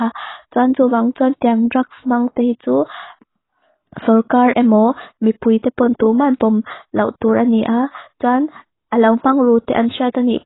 ka, tsoan tsu vang tsoan tiang drugs mang tìi tsu, sorkar emo, mi puite pon tùm man pom lau tùr ani a, tsoan, an lau mang rú tìa an txada ni